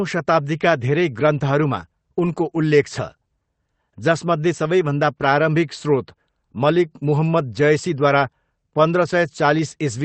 शताब्दीका धेरै ग्रन्थहरूमा उनको उल्लेख छ, जसमध्ये सबैभन्दा प्रारम्भिक स्रोत मलिक मुहम्मद जयसीद्वारा पन्ध्र सय चालिस इस्वीमा